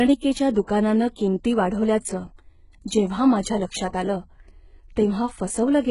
स्मरणिकेच्या दुकानानं किंमती वाढवल्याचं जेव्हा माझ्या लक्षात आलं तेव्हा फसवलं